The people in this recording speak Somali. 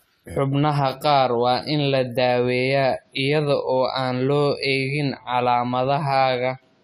Xubnaha qaar waa in la daaweeyaa, iyada oo aan loo eegin calaamadahaaga.